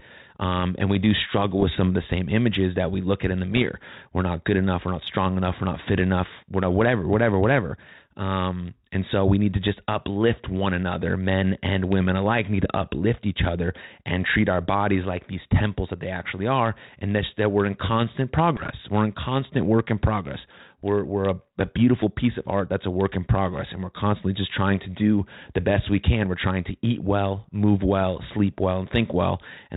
Um, and we do struggle with some of the same images that we look at in the mirror. We're not good enough. We're not strong enough. We're not fit enough. We're not whatever, whatever, whatever. Um, and so we need to just uplift one another, men and women alike need to uplift each other and treat our bodies like these temples that they actually are. And this, that we're in constant progress. We're in constant work in progress. We're, we're a, a beautiful piece of art that's a work in progress. And we're constantly just trying to do the best we can. We're trying to eat well, move well, sleep well, and think well.